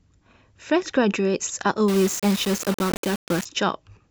fresh graduates are always anxious about their first job